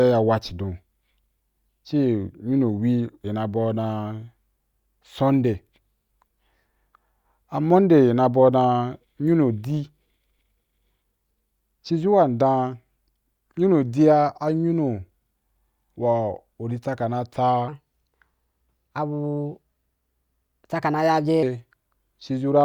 ya wa’a chidon ci nyunu wi i ni bau dan sunday, a mond ay ì na bau dan nyunu di, ci zu wa ndan nyunu di’a a nyunu wa uri tsaka na tsa abu, tsaka na ya be ci zu ra